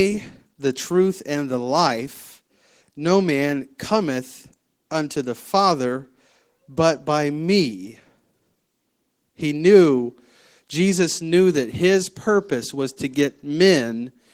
the truth, and the life. No man cometh unto the Father but by me. He knew, Jesus knew that his purpose was to get men